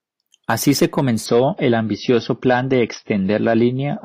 Así se comenzó el ambicioso plan de extender la línea